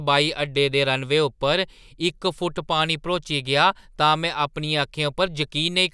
ब्हाई अड्डे दे रनवेऽ उप्पर इक फुट्ट पानी भरोची गेआ तां में अपनी अक्खें उप्पर जकीन नेईं